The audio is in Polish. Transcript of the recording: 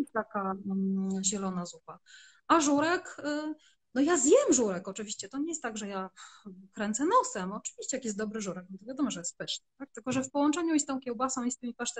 jest taka um, zielona zupa a żurek, y, no ja zjem żurek oczywiście, to nie jest tak, że ja kręcę nosem, oczywiście jak jest dobry żurek, no to wiadomo, że jest pyszny, tak? tylko że w połączeniu i z tą kiełbasą, i z tymi